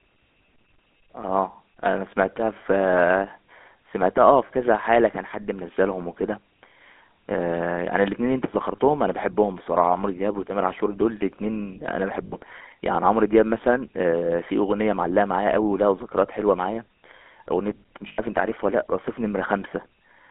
اه انا سمعتها في آه، سمعتها اه في كذا حالة كان حد منزلهم وكده آه، يعني الاثنين انت ذكرتهم انا بحبهم بصراحه عمرو دياب وتامر عاشور دول الاثنين انا بحبهم يعني عمرو دياب مثلا آه، في اغنيه معلقه معايا قوي ولها ذكريات حلوه معايا اغنيه مش عارف انت عارفها ولا لا رصيف نمره خمسة